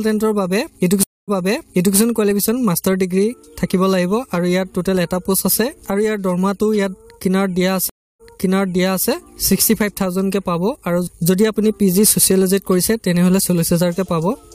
কনচালটেণ্টৰ বাবে education qualification master degree থাকিব লাগিব আৰু ইয়াত টোটেল এটা পোষ্ট আছে আৰু ইয়াৰ দৰমহাটো ইয়াত কিনাৰত দিয়া আছে ছিক্সটি ফাইভ থাউজেণ্ডকৈ পাব আৰু যদি আপুনি পি জি ছ'চিয়লজিত কৰিছে তেনেহ'লে চল্লিছ হাজাৰকৈ পাব